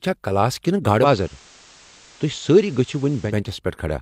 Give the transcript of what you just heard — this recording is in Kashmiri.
چھا کلاس كِنہٕ گاڈٕ بازر؟ توہہِ سٲری گژھِو وۄنہِ بنچس پیٹھ کھڑا۔